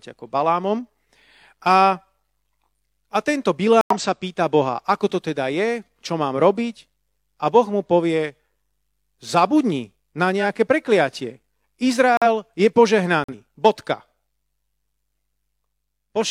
ako Balámom. A, a tento Bileám sa pýta Boha, ako to teda je, čo mám robiť, a Boh mu povie, zabudni na nejaké prekliatie. Izrael je požehnaný. Bodka